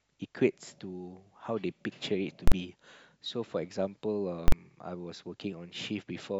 equates to how they picture it to be so for example um I was working on shift before